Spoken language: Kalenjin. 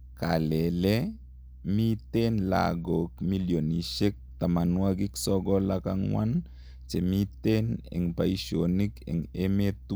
kalele ,miten lagok milionishek 94 chemiten en paishonik en emet